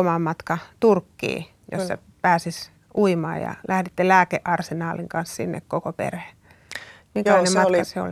ulkomaanmatka Turkkiin, jossa Kyllä. Mm. pääsis uimaan ja lähditte lääkearsenaalin kanssa sinne koko perhe. Mikä Joo, se matka oli, se